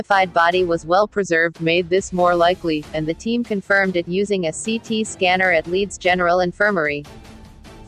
mummified body was well preserved made this more likely, and the team confirmed it using a CT scanner at Leeds General Infirmary.